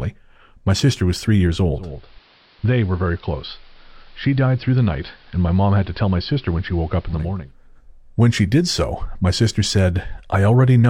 my sister was three years old. They were very close. She died through the night, and my mom had to tell my sister when she woke up in the morning. When she did so, my sister said, I already know,